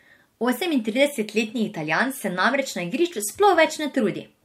Osemintridesetletni Italijan se namreč na igrišču sploh več ne trudi.